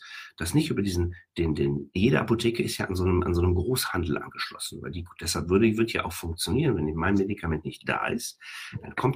das nicht über diesen, den, den, jede Apotheke ist ja an so einem, an so einem Großhandel angeschlossen, weil die, deshalb würde, wird ja auch funktionieren, wenn mein Medikament nicht da ist, dann kommt